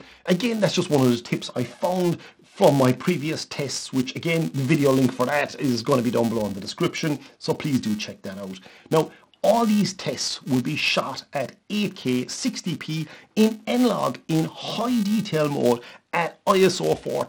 Again, that's just one of the tips I found from my previous tests, which again, the video link for that is going to be down below in the description, so please do check that out. Now, all these tests will be shot at 8K 60p in NLOG in high detail mode at ISO